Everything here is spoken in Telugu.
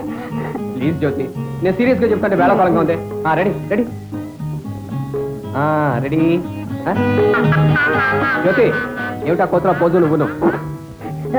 ప్లీజ్ జ్యోతి నేను సీరియస్ గా చెప్తాను వేళ వేళకాలంగా ఉంది రెడీ రెడీ రెడీ జ్యోతి ఏమిటా కోతుల పోజు నువ్వు నువ్వు